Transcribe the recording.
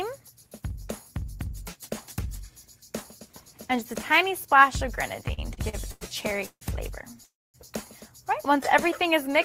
and just a tiny splash of grenadine to give it the cherry flavor. All right, once everything is mixed